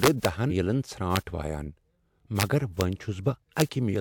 گۄڈٕ دہن میلِن ژھرانٹ وایان مگر وۄنۍ چھس بہٕ اکِہ میل